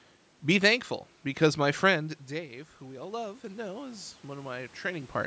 Be thankful because my friend Dave, who we all love and know is one of my training